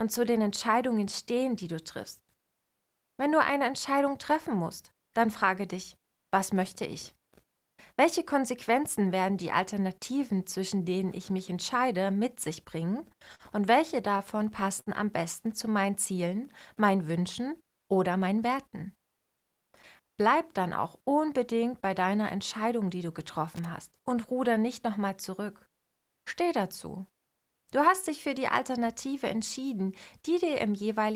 und zu den Entscheidungen stehen, die du triffst. Wenn du eine Entscheidung treffen musst, dann frage dich, was möchte ich? Welche Konsequenzen werden die Alternativen, zwischen denen ich mich entscheide, mit sich bringen und welche davon passen am besten zu meinen Zielen, meinen Wünschen oder meinen Werten. Bleib dann auch unbedingt bei deiner Entscheidung, die du getroffen hast, und ruder nicht nochmal zurück. Steh dazu. Du hast dich für die Alternative entschieden, die dir im jeweiligen